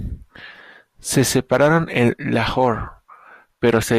Se separaron en Lahore, pero